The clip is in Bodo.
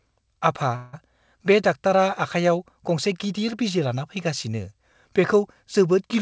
आफा, बे डाक्टारा आखाइयाव गंसे गिदिर बिजि लाना फैगासिनो। बेखौ जोबोद